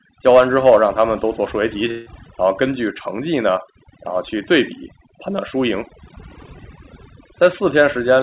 教完之后让他们都做数学题然后根据成绩呢，然后去对比判断输赢。在四天时间